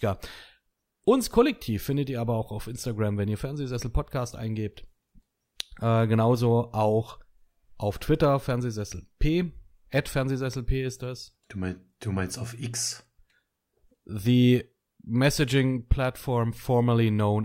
Uns kollektiv findet ihr aber auch auf Instagram, wenn ihr Fernsehsessel Podcast eingebt. Äh, genauso auch auf Twitter, Fernsehsessel P. Ad Fernsehsessel P ist das. Du, mein, du meinst auf X. The Messaging Platform formerly known